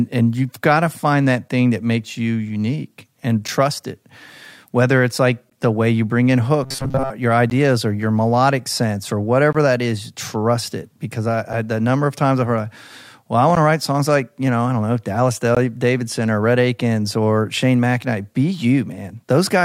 and you've got to find that thing that makes you unique and trust it. Whether it's like the way you bring in hooks or the your ideas or your melodic sense or whatever that is, trust it. Because I, I the number of times I've heard well, I want to write songs like, you know, I don't know, Dallas Davidson or Rhett Akins or Shane McAnally. Be you, man. Those guys